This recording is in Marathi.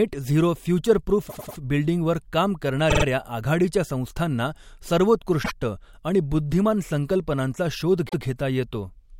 झिरो फ्युचरप्रुफ बिल्डिंगवर काम करणार्या आघाडीच्या संस्थांना सर्वोत्कृष्ट आणि बुद्धिमान संकल्पनांचा शोध घेता येतो.